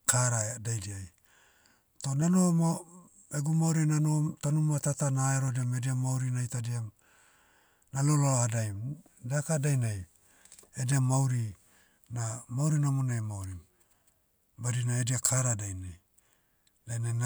karae daidiai. Toh nanoho ma- egu mauriai nanohom, taunima tata na herodiam edia mauri naitadiam, na lalohadaim, daka dainai, edia mauri, na mauri namonai emaurim, badina edia kara dainai. Dainai